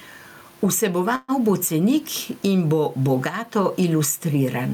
Vseboval bo cenik in bo bogato ilustriran.